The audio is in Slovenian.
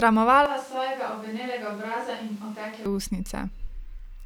Sramovala svojega ovenelega obraza in otekle ustnice.